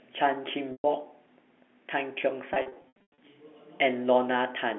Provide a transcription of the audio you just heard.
Chan Chin Bock Tan Keong Saik and Lorna Tan